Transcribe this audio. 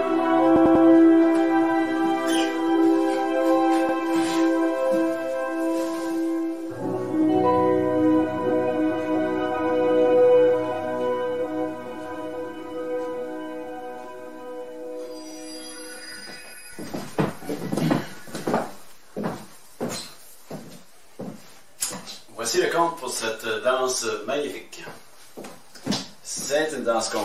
pour cette danse magnifique. C'est une danse